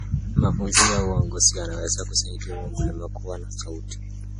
Mafunzo ya uongozi yanaweza kusaidia wakulima kuwa na sauti.